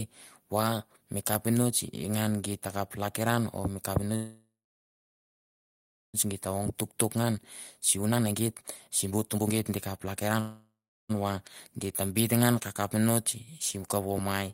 va mi kapinots ngan va git ta kap tlakiran o mi kapinots i ta ong tuktuk ngan, sivunan e geit simbu tumbu geit di kap lakiran va di ta bit ngan ka kapinots sikovo mai